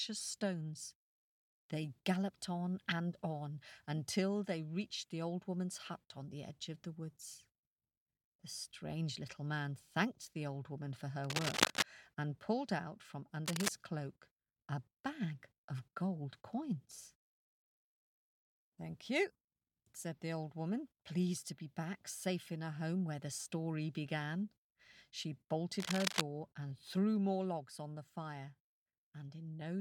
stones. They galloped on and on until they reached the old woman's hut on the edge of the woods. The strange little man thanked the old woman for her work and pulled out from under his cloak a bag of gold coins. Thank you, said the old woman, pleased to be back safe in her home where the story began. She bolted her door and threw more logs on the fire, and in no